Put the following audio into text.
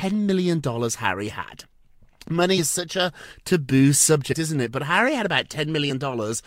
million Harry had. Money is such a taboo subject, isn't it? But Harry had about $10 million.